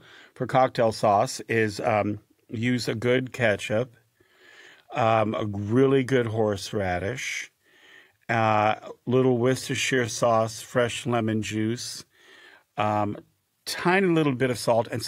for cocktail sauce is um, use a good ketchup, um, a really good horseradish, uh, little Worcestershire sauce, fresh lemon juice, um, tiny little bit of salt, and